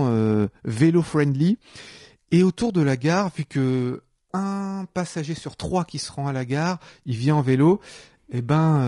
euh, vélo-friendly. Et autour de la gare, vu que un passager sur trois qui se rend à la gare, il vient en vélo, eh ben,